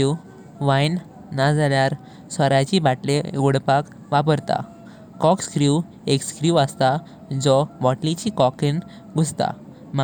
Wine णळ्यार सोर्याची बाटली उगडपाक वापरता। कॉर्कस्क्रूवेण एक स्क्रू असता हो बॉटलीची कॉर्किन गुस्ता।